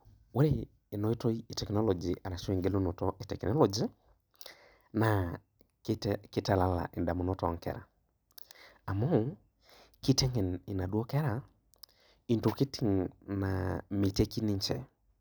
Ore enoitoi e technology ashu enkoitoi e technology na kitalala ndamunot onkera amu kitengen naduo kera inatokitin na miteki ninche